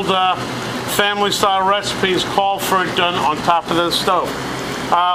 uh, family-style recipes call for it done on top of the stove. Uh,